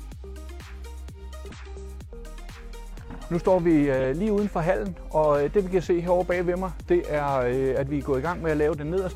Nu står vi øh, lige uden for hallen, og øh, det vi kan se herovre bag ved mig, det er, øh, at vi er gået i gang med at lave den nederste